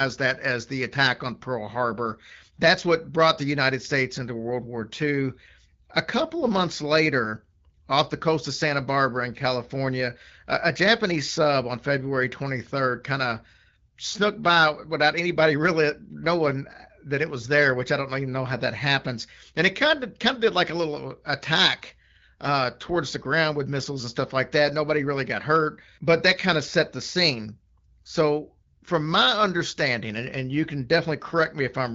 that as the attack on Pearl Harbor. That's what brought the United States into World War II. A couple of months later, off the coast of Santa Barbara in California, a, a Japanese sub on February 23rd kind of snuck by without anybody really knowing that it was there, which I don't even know how that happens. And it kind of kind of did like a little attack uh, towards the ground with missiles and stuff like that. Nobody really got hurt, but that kind of set the scene. So, from my understanding, and, and you can definitely correct me if I'm